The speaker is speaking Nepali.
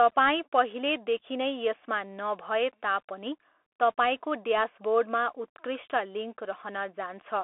तपाईँ पहिलेदेखि नै यसमा नभए तापनि तपाईँको ड्यासबोर्डमा उत्कृष्ट लिङ्क रहन जान्छ।